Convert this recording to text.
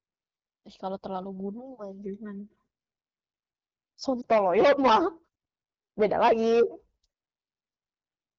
Ih, kalau terlalu gunung mah jangan. Sontoloyo mah beda lagi.